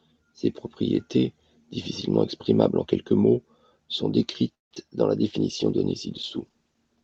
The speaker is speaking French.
Ces propriétés, difficilement exprimables en quelques mots, sont décrites dans la définition donnée ci-dessous.